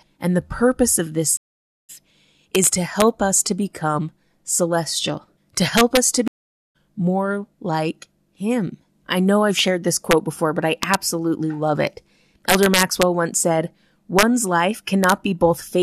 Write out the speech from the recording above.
And the purpose of this is to help us to become celestial, to help us to more like Him. I know I've shared this quote before, but I absolutely love it. Elder Maxwell once said, One's life cannot be both faith